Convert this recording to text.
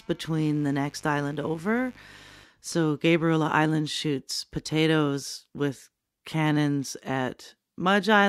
between the next island over. So Gabriola Island shoots potatoes with cannons at Mudge